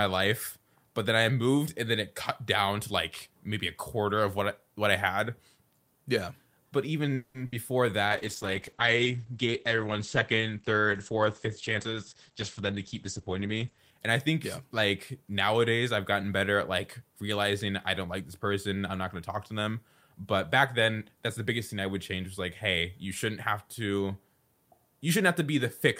life, but then I moved and then it cut down to like maybe a quarter of what I, what I had. Yeah. But even before that, it's like I gave everyone second, third, fourth, fifth chances just for them to keep disappointing me. And I think yeah. like nowadays I've gotten better at like realizing I don't like this person. I'm not going to talk to them. But back then, that's the biggest thing I would change was like, hey, you shouldn't have to you shouldn't have to be the fix